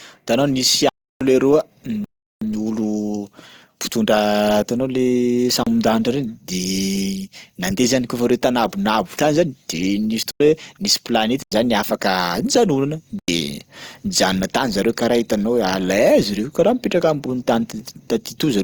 Tanao nisy leroa n'olo mpitondra hitanao le sambon-danitra reny de nandeha zany kaofa reo tanabonabo tany zany de nisy fotoana hoe nisy planety zany afaka nijanona de nijanona tany zareo karaha hitanao hoe Ã l'aise reo karaha mipetraka ambony tany tit- taty to zareo